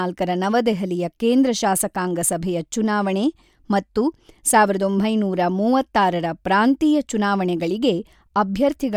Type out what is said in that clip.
ನವದೆಹಲಿಯ ಕೇಂದ್ರ ಶಾಸಕಾಂಗ ಸಭೆಯ ಚುನಾವಣೆ ಮತ್ತು ಸಾವಿರದ ಒಂಬೈನೂರ ಮೂವತ್ತಾರರ ಪ್ರಾಂತೀಯ ಚುನಾವಣೆಗಳಿಗೆ ಅಭ್ಯರ್ಥಿಗಳನ್ನು